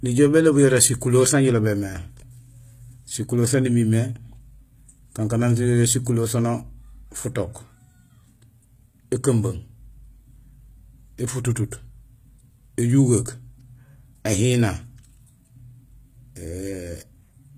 Nijool béloob yara sikuleer san jilobé mé. Sikuleer saan imimé kankanang sikuleer sono futook: ékumbung, éfututuut, éjugeek, éhina,